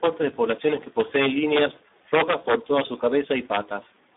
reportes de poblaciones que poseen líneas rojas por toda su cabeza y patas.